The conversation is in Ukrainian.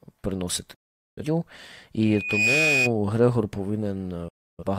приносити сім'ю. І тому Грегор повинен багато